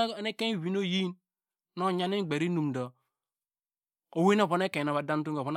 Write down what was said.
ekein vivi nu oyin nu oyan imi gber inum du, owei nu ovon ekein na oya dan nutum ovon